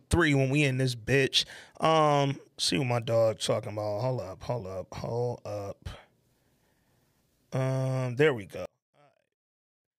Three, when we in this bitch. Um, see what my dog talking about. Hold up, hold up, hold up. Um, there we go. All right.